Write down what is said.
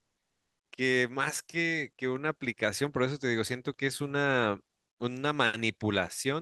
que más que, que una aplicación, por eso te digo, siento que es una, una manipulación